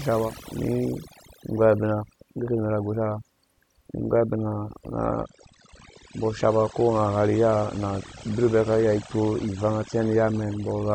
ishapa umum ĩgoi abina ngge ukada unera agosha, inggoi abina umbɔ ashapa ukonga agha ri iya na abira bɛ aka iya akpo ivang nya atsĩ wã rĩ iyamɛn umbɔ agha